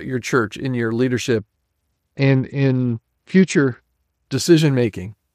your church in your leadership and in future decision making.